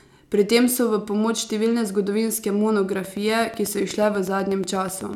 Pri tem so v pomoč številne zgodovinske monografije, ki so izšle v zadnjem času.